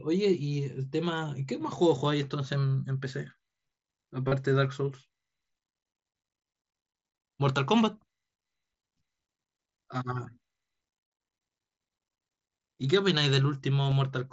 Oye, y el tema, ¿qué más juegos jugáis entonces en, en PC? Aparte de Dark Souls. Mortal Kombat. Ah, ¿y qué opináis del último Mortal